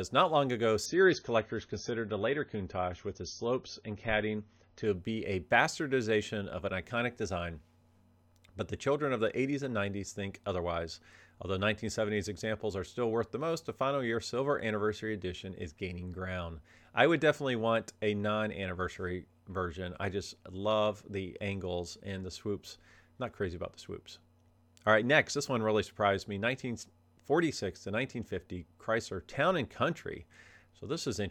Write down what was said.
Not long ago, serious collectors considered a later Countach with its slopes and cadding to be a bastardization of an iconic design, but the children of the 80s and 90s think otherwise. Although 1970s examples are still worth the most, the final year silver anniversary edition is gaining ground. I would definitely want a non anniversary version. I just love the angles and the swoops. not crazy about the swoops. All right, next, this one really surprised me. 19 46 to 1950 Chrysler Town and Country. So this is